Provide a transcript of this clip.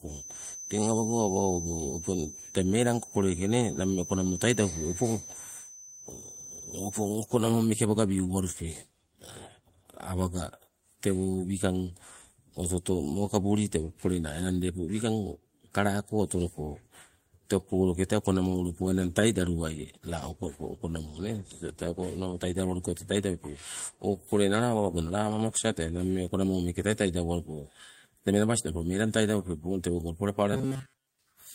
teng awago awa owepe tee meelang kokoleke nammee okonamo taidaupe opong, opong okonamo meeke awanga wi'uwalupe. Awaga tewo wikang oto oto mokabuli tewo kokolena enang lepo wikang kalako otoloko, tee o poloke tee okonamo powainang tee taidaluwai la okonamo nee, tee ninang lake taiduwaluko tee taidawepe. O kokole nala awa owepe tee ama amakosa tee nammee okonamo meeke taitaidauwaluko tee menabasto opong tee melang taidaupe opong tewogo palapaalana.